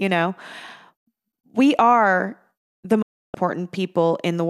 you know, we are the important people in the